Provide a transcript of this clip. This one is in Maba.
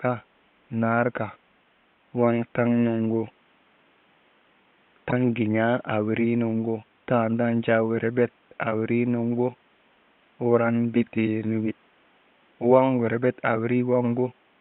naarka waŋ taŋ nuŋgu taŋ gin̰aa aawirii nuŋgu, tandan jaa werebet awirii nuŋgu wuran nbitee nu wi, waŋ werebet awirii nuŋu